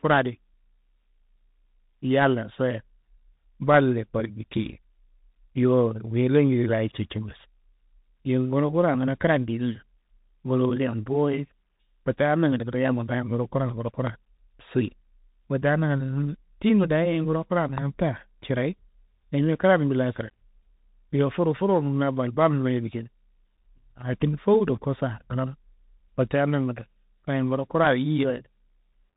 kura adi, yalla soyiya bal- ye kodu bikeyei, yowo velongede laa- ye cecewosi. Yowo nguro kuran kuna kra diyena nguro wolian boye, wote adi nangando, yamma ngaayo nguro kura, nguro kura soyi, wote adi nangando «hesitation» tiyinuma dayiye nguro kuran nanta cirayi, ayimia kranum laa- ye kranimi, yowo foroforowunum laa- ye balbalnum laa- ye bikenimi, lakin fowuda kosa nglanu. Wote adi nangando kayi nguro kuraro yiyi wayi,